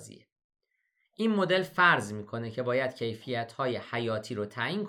سازیه. این مدل فرض میکنه که باید کیفیت های حیاتی رو تعیین